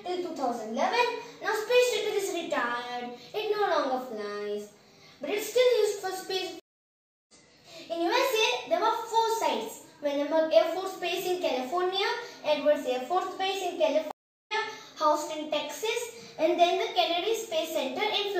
till 2011. Now Space Shuttle is retired. It no longer flies. But it's still used for space In USA, there were four sites. Vandenberg Air Force Base in California, Edwards Air Force Base in California, Houston, Texas, and then the Kennedy Space Center in